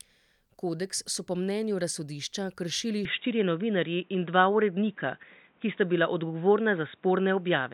Kodeks so po mnenju razsodišča kršili štirje novinarji in dva urednika, ki sta bila odgovorna za sporne objave.